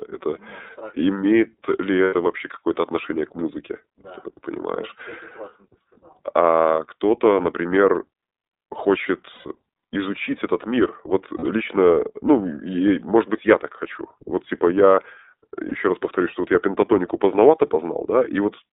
это ну, имеет ли это вообще какое-то отношение к музыке? Да. Понимаешь? Вот, кстати, классно ты сказал. А кто-то, например, хочет изучить этот мир. Вот лично, ну, может быть, я так хочу. Вот типа я еще раз повторюсь, что вот я пентатонику поздновато познал, да, и вот